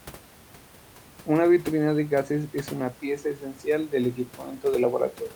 Una vitrina de gases es una pieza esencial del equipamiento de laboratorio.